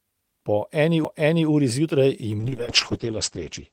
Po eni uri zjutraj jim ni več hotela streči